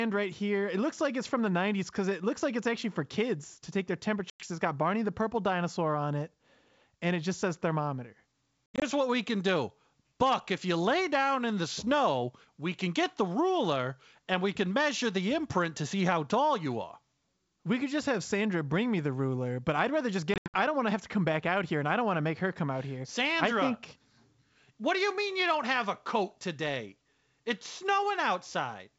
right here, it looks like it's from the 90s because it looks like it's actually for kids to take their temperature because it's got Barney the Purple Dinosaur on it, and it just says thermometer. Here's what we can do. Buck, if you lay down in the snow, we can get the ruler and we can measure the imprint to see how tall you are we could just have Sandra bring me the ruler, but I'd rather just get in. I don't want to have to come back out here, and I don't want to make her come out here. Sandra, think, what do you mean you don't have a coat today? It's snowing outside.